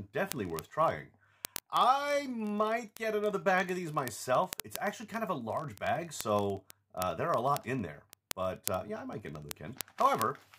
and definitely worth trying. I might get another bag of these myself. It's actually kind of a large bag, so uh, there are a lot in there, but uh, yeah, I might get another can. However,